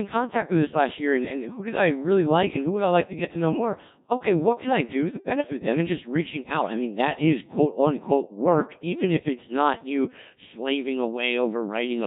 in contact with this last year and, and who did i really like and who would i like to get to know more okay what can i do to benefit them and just reaching out i mean that is quote unquote work even if it's not you slaving away over writing a